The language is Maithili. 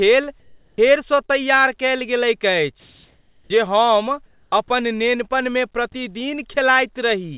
खेल फेरसँ तैआर कयल गेलैक अछि जे हम अपन नेनपनमे प्रतिदिन खेलाइत रही।